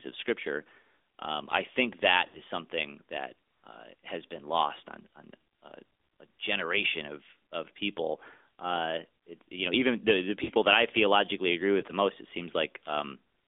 of Scripture, um, I think that is something that uh, has been lost on on a, uh, a generation of of people. Uh, it, you know, even the the people that I theologically agree with the most, it seems like um,